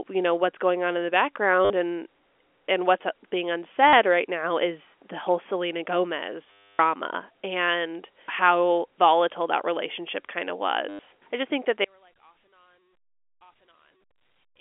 you know, what's going on in the background and and what's uh, being unsaid right now is the whole Selena Gomez drama and how volatile that relationship kind of was. I just think that they were like off and on, off and on.